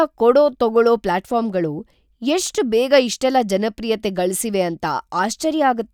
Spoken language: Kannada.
ಕೊಡೋ-ತಗೋಳೋ ಪ್ಲಾಟ್ಫಾರ್ಮ್‌ಗಳು ಎಷ್ಟ್ ಬೇಗ ಇಷ್ಟೆಲ್ಲ ಜನಪ್ರಿಯತೆ ಗಳ್ಸಿವೆ ಅಂತ ಆಶ್ಚರ್ಯ ಆಗತ್ತೆ.